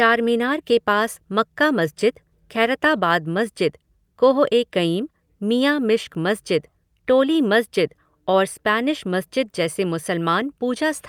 चारमीनार के पास मक्का मस्जिद, खैरताबाद मस्जिद, कोह ए कईम, मियां मिश्क मस्जिद, टोली मस्जिद और स्पैनिश मस्जिद जैसे मुसलमान पूजा